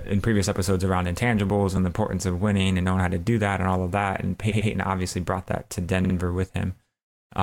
in previous episodes around intangibles and the importance of winning and knowing how to do that and all of that. And Peyton obviously brought that to Denver with him.